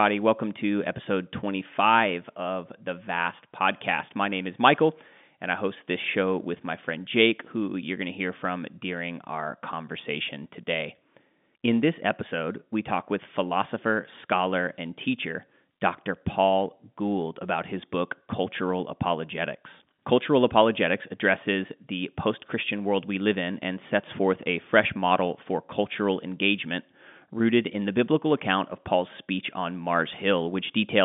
Welcome to episode 25 of the Vast Podcast. My name is Michael, and I host this show with my friend Jake, who you're going to hear from during our conversation today. In this episode, we talk with philosopher, scholar, and teacher Dr. Paul Gould about his book, Cultural Apologetics. Cultural Apologetics addresses the post Christian world we live in and sets forth a fresh model for cultural engagement rooted in the biblical account of Paul's speech on Mars Hill, which details